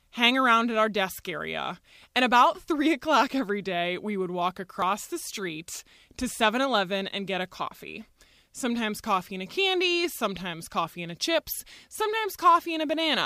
hang around at our desk area. And about 3 o'clock every day, we would walk across the street to 7 Eleven and get a coffee. Sometimes coffee and a candy, sometimes coffee and a chips, sometimes coffee and a banana